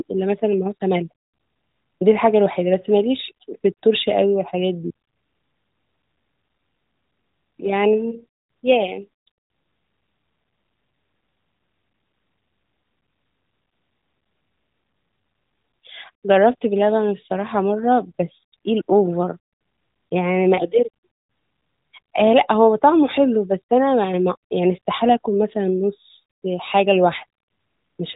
الا مثلا معاه سمن دي الحاجه الوحيده بس ماليش في الترش قوي والحاجات دي يعني ياه جربت بلبن الصراحه مره بس تقيل اوفر يعني ما قدرت آه لا هو طعمه حلو بس انا ما ما- يعني استحاله اكل مثلا نص حاجه لوحدي مش